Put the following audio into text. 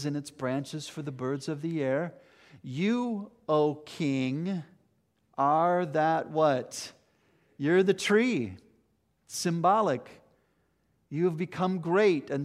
in its branches for the birds of the air. You, O king, are that what? You're the tree. It's symbolic. You have become great and